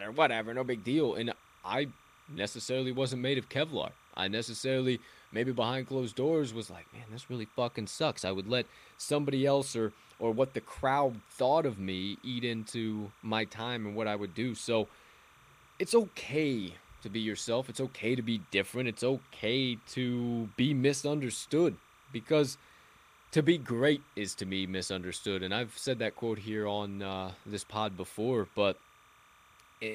whatever, no big deal. And I necessarily wasn't made of Kevlar. I necessarily, maybe behind closed doors, was like, man, this really fucking sucks. I would let somebody else or, or what the crowd thought of me eat into my time and what I would do. So it's okay to be yourself. It's okay to be different. It's okay to be misunderstood because to be great is to be misunderstood. And I've said that quote here on uh, this pod before, but it,